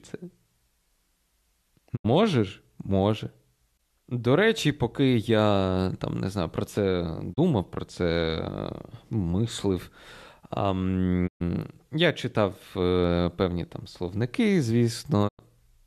це. Ну, можеш? Може. До речі, поки я там не знаю, про це думав, про це е, мислив. Я читав е, певні там словники, звісно,